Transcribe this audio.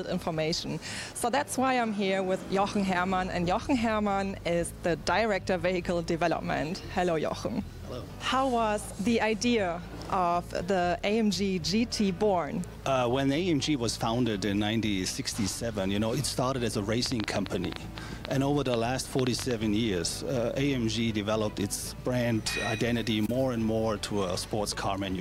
information. So that's why I'm here with Jochen Hermann. And Jochen Hermann is the Director Vehicle Development. Hello, Jochen. Hello. How was the idea of the AMG GT Born? Uh, when AMG was founded in 1967, you know, it started as a racing company. And over the last 47 years, uh, AMG developed its brand identity more and more to a sports car